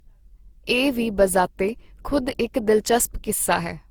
ਇਹ ਵੀ ਬਜ਼ਾਤੇ-ਖੁਦ ਇਕ ਦਿਲਚਸਪ ਕੀੱਸਾ ਹੈ.